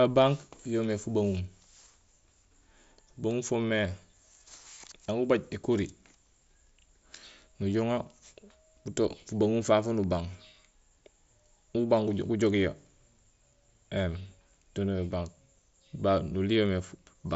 babé banque yo yoomé fubaŋuum. Fubaŋuum foomé, nañ ubaaj ékori, nujoow uŋaar buto fubaŋuum fafu nubaaŋ, mu baŋ gujogiyo. Ēém do doomé banque, babé noli yo yoomé fubank.